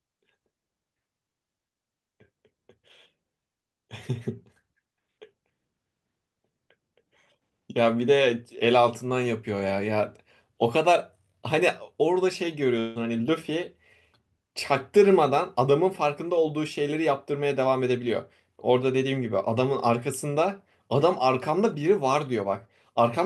Ya bir de el altından yapıyor ya. Ya o kadar hani orada şey görüyorsun hani Luffy çaktırmadan adamın farkında olduğu şeyleri yaptırmaya devam edebiliyor. Orada dediğim gibi adamın arkasında adam arkamda biri var diyor bak. Arkamda